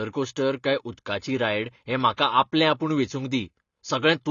rollercoaster काय उदकाची ride हें म्हाका आपलेआपूण वेंचूंक दी, सगळें